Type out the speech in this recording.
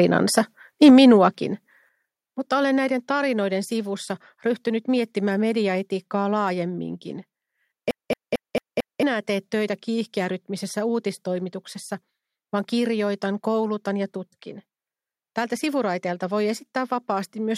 tarinansa, niin minuakin. Mutta olen näiden tarinoiden sivussa ryhtynyt miettimään mediaetiikkaa laajemminkin. En enää tee töitä kiihkeärytmisessä uutistoimituksessa – vaan kirjoitan, koulutan ja tutkin. Tältä sivuraiteelta voi esittää vapaasti myös